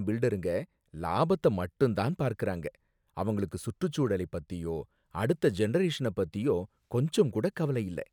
பில்டருங்க லாபத்த மட்டும் தான் பார்க்கறாங்க, அவங்களுக்கு சுற்றுச்சூழலைப் பத்தியோ அடுத்த ஜெனரேஷன பத்தியோ கொஞ்சம் கூட கவல இல்ல.